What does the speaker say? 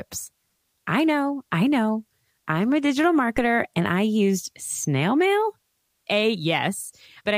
I know, I know. I'm a digital marketer and I used snail mail. A yes, but I